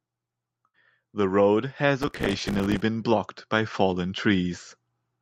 The road has occasionally been blocked by fallen trees.